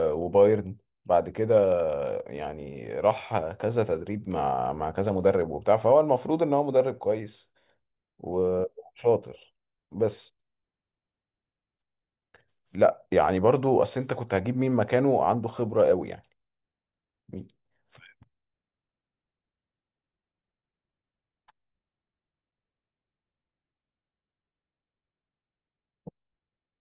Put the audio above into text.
وبايرن بعد كده يعني راح كذا تدريب مع مع كذا مدرب وبتاع فهو المفروض ان هو مدرب كويس وشاطر بس لا يعني برضو اصل انت كنت هجيب مين مكانه عنده خبرة قوي يعني مين